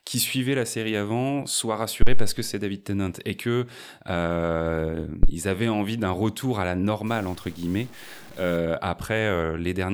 qui suivaient la série avant soient rassurés parce que c'est David Tennant et que euh, ils avaient envie d'un retour à la normale entre guillemets euh, après euh, les dernières